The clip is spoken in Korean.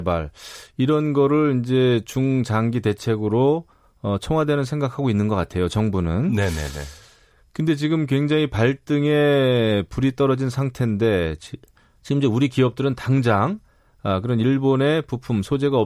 개발 이런 거를 이제 중장기 대책으로 어, 청와대는 생각하고 있는 것 같아요. 정부는. 네네네. 근데 지금 굉장히 발등에 불이 떨어진 상태인데 지, 지금 이제 우리 기업들은 당장 아, 그런 일본의 부품 소재가